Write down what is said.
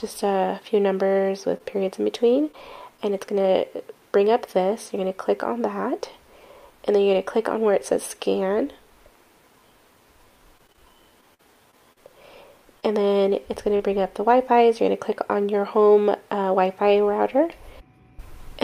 just a few numbers with periods in between, and it's going to bring up this. You're going to click on that, and then you're going to click on where it says scan, and then it's going to bring up the Wi-Fi's. You're going to click on your home uh, Wi-Fi router,